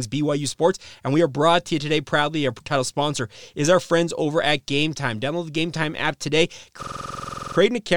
BYU sports, and we are brought to you today proudly. Our title sponsor is our friends over at Game Time. Download the Game Time app today, create an account,